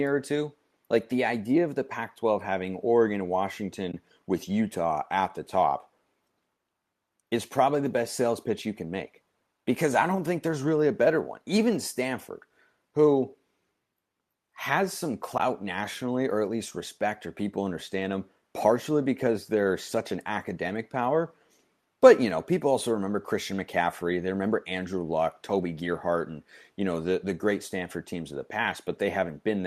year or two? Like the idea of the Pac 12 having Oregon and Washington with Utah at the top is probably the best sales pitch you can make because I don't think there's really a better one. Even Stanford, who has some clout nationally, or at least respect, or people understand them, partially because they're such an academic power. But you know, people also remember Christian McCaffrey. They remember Andrew Luck, Toby Gerhart, and you know the the great Stanford teams of the past. But they haven't been